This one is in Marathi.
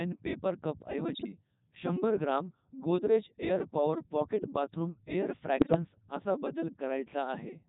पेपर कपऐवजी शंभर gram Godrej air power pocket bathroom air fragrance असा बदल करायचा आहे.